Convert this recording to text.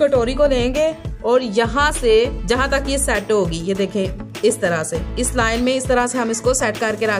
कटोरी को लेंगे और यहाँ से जहाँ तक ये सेट होगी ये देखें इस तरह से इस लाइन में इस तरह से हम इसको सेट करके रख